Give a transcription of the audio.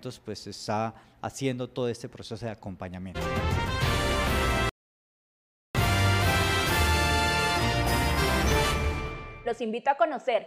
pues está haciendo todo este proceso de acompañamiento. Los invito a conocer,